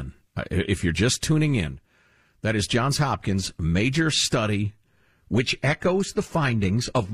uh, if you're just tuning in, that is Johns Hopkins' major study, which echoes the findings of